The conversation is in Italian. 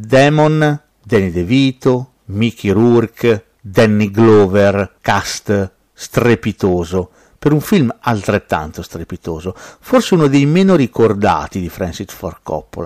Damon, Danny DeVito, Mickey Rourke, Danny Glover, cast strepitoso, per un film altrettanto strepitoso, forse uno dei meno ricordati di Francis Ford Coppola,